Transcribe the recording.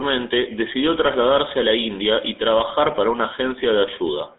decidió trasladarse a la India y trabajar para una agencia de ayuda.